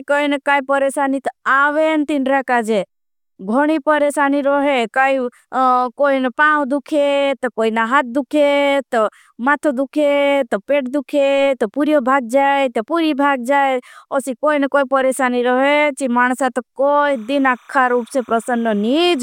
काई काई परेशानी ता आवे न तीनरा। काजे गोणी परेशानी रोहे कोई न पाउ दुखे ता कोई न हाथ। दुखे ता माथ दुखे ता पेट दुखे ता पुर्यो भाग जाए ता पुरी। भाग जाए असी कोई न कोई परेशानी रोहे। कि मानसा ता। कोई दिन अक्खा रूप से प्रसन न नीज